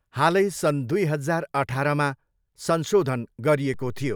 हालै सन् दुई हजार अठारमा संशोधन गरिएको थियो।